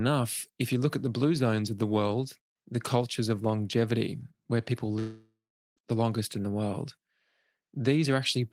enough, if you look at the blue zones of the world, the cultures of longevity, where people the longest in the world, these are actually